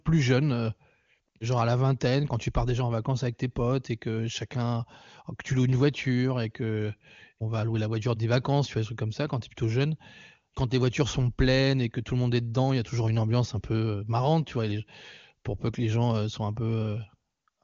plus jeune genre à la vingtaine, quand tu pars déjà en vacances avec tes potes et que chacun, que tu loues une voiture et que on va louer la voiture des vacances, tu vois, des trucs comme ça, quand tu es plutôt jeune. Quand les voitures sont pleines et que tout le monde est dedans, il y a toujours une ambiance un peu euh, marrante, tu vois, pour peu que les gens euh, soient un peu, euh,